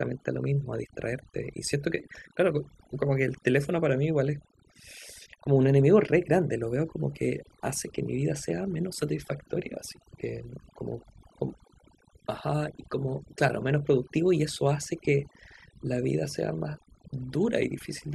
a lo mismo, a distraerte. Y siento que, claro, co- como que el teléfono para mí igual es como un enemigo re grande, lo veo como que hace que mi vida sea menos satisfactoria, así que como... como Ajá, y como, claro, menos productivo y eso hace que la vida sea más dura y difícil